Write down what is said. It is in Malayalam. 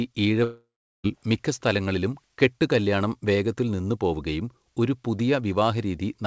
ഈഴവരുടെ മിക്ക സ്ഥലങ്ങളിലും കെട്ടു കല്യാണം വേഗത്തിൽ നിന്നു പോവുകയും ഒരു പുതിയ വിവാഹരീതി